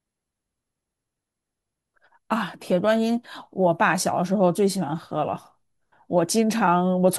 啊，铁观音，我爸小的时候最喜欢喝了。我经常，我从